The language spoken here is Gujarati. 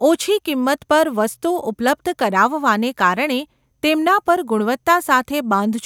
ઓછી કિંમત પર વસ્તુ ઉપલબ્ધ કરાવવાને કારણે, તેમના પર ગુણવત્તા સાથે બાંધછોડ